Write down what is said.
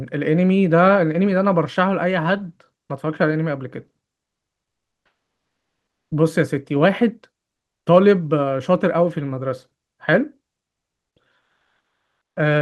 الانمي ده الانمي ده انا برشحه لاي حد ما اتفرجش على الانمي قبل كده بص يا ستي واحد طالب آه، شاطر قوي في المدرسه حلو